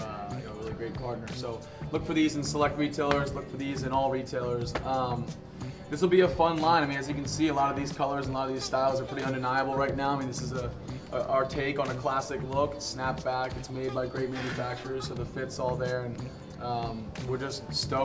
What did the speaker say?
uh, you know, a really great partner. So look for these in select retailers, look for these in all retailers. Um, this will be a fun line. I mean, as you can see, a lot of these colors and a lot of these styles are pretty undeniable right now. I mean, this is a, a our take on a classic look. It's It's made by great manufacturers, so the fit's all there. And um, we're just stoked